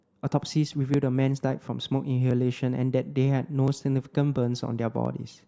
autopsies revealed the men died from smoke inhalation and that they had no significant burns on their bodies